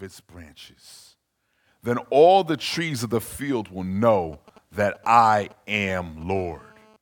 its branches. Then all the trees of the field will know that I am Lord.